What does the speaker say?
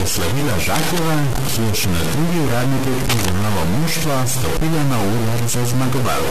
je slavila Žakljeva, ki je še na drugi uradni tekmi za novo moštvo stopila na oder za zmagovalke.